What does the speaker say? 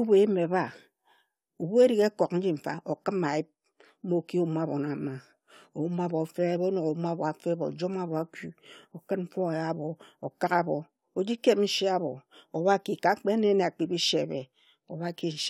eyim ebha, ebhu erig ekok nji fa, okhim ayip mma oki yume abhon ama, oyume abho feeb, onog oyume abho feb, ojome abho aku, okhin nfo abho okak abho, oji keb nshe abho obhaki ka kpe en en akpu bishe ebhe, o ki nshe